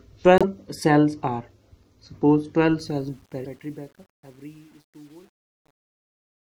12 cells are suppose 12 cells battery backup every is 2 volt uh,